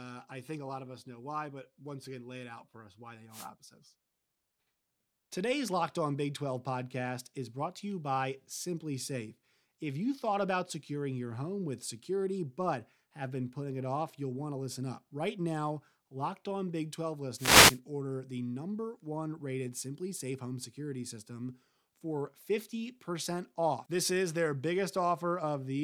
I think a lot of us know why, but once again, lay it out for us why they are opposites. Today's Locked On Big 12 podcast is brought to you by SimpliSafe. If you thought about securing your home with security but have been putting it off, you'll want to listen up. Right now, Locked On Big 12 listeners can order the number one rated SimpliSafe home security system for 50% off. This is their biggest offer of the